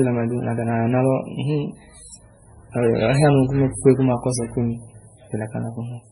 namɛ ɛdu ɛnakaɣa nalɔ ŋhmɛ lahia nu kumefue kuma kɔsu kumu ɛga ata nɛfu.